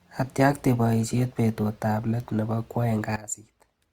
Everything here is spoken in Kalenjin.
Atyakti boishet betutab let nebo kwaeng kasit.